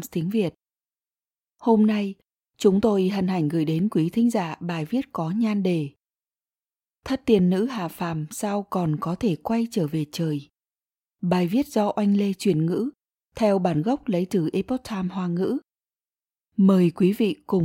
tiếng Việt. Hôm nay, chúng tôi hân hạnh gửi đến quý thính giả bài viết có nhan đề Thất tiền nữ Hà Phàm sao còn có thể quay trở về trời? Bài viết do oanh Lê truyền ngữ, theo bản gốc lấy từ Epoch Times Hoa ngữ. Mời quý vị cùng